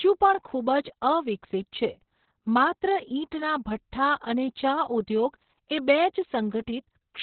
પણ ખૂબ જ અવિકસિત છે, માત્ર ઈંટના ભઠ્ઠા અને ચા ઉદ્યોગ એ બે જ સંગઠિત